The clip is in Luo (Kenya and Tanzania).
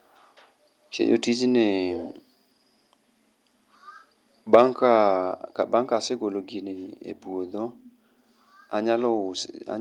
kendo tijni bang ka assegolo gini e puodho anyalo use,